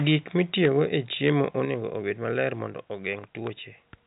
Gik mitiyogo e chiemo onego obed maler mondo ogeng' tuoche.